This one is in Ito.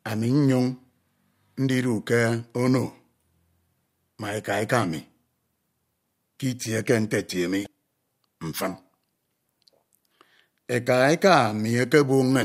ami enyoñ mfoñ ndidu ke ono ma eka- eka mi ke itie eke ntetie mi mfin. Eka- eka mi eƙebok inñ